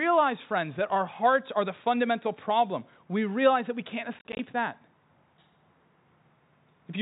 realize, friends, that our hearts are the fundamental problem, we realize that we can't escape that. If you